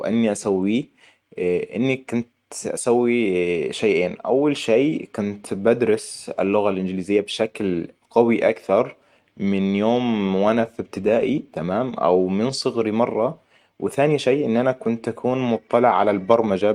إني اسويه إني كنت اسوي شيئين اول شي كنت بدرس اللغة الانجليزية بشكل قوي أكثر من يوم وأنا في ابتدائي تمام او من صغري مره وثاني شيء إن أنا تكون مطلع على البرمجة